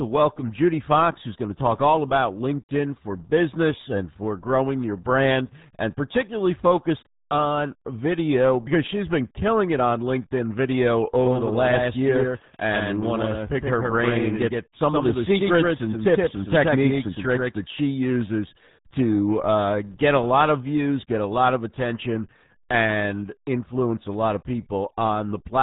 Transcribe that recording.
to welcome Judi Fox, who's going to talk all about LinkedIn for business and for growing your brand, and particularly focused on video because she's been killing it on LinkedIn video over the last year. And we want to pick her brain and get some of the secrets and tips and techniques and tricks that she uses to uh, get a lot of views, get a lot of attention, and influence a lot of people on the